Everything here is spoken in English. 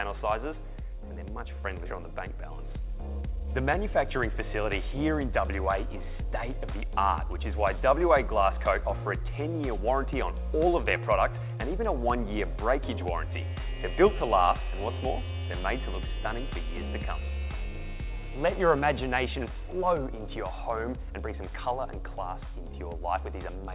sizes, and they're much friendlier on the bank balance. The manufacturing facility here in WA is state of the art, which is why WA Glasskote offer a 10-year warranty on all of their products and even a one-year breakage warranty. They're built to last, and what's more, they're made to look stunning for years to come. Let your imagination flow into your home and bring some color and class into your life with these amazing